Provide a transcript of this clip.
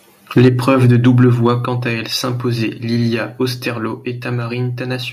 L'épreuve de double voit quant à elle s'imposer Lilia Osterloh et Tamarine